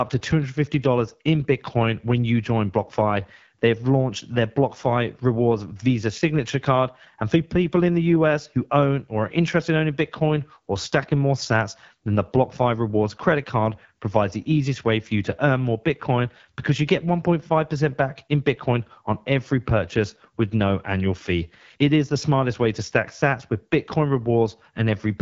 up to $250 in Bitcoin when you join BlockFi. They've launched their BlockFi Rewards Visa signature card. And for people in the US who own or are interested in owning Bitcoin or stacking more sats, then the BlockFi Rewards credit card provides the easiest way for you to earn more Bitcoin because you get 1.5% back in Bitcoin on every purchase with no annual fee. It is the smartest way to stack sats with Bitcoin rewards and every